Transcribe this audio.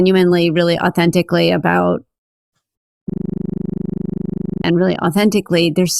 genuinely, really authentically about and really authentically. There's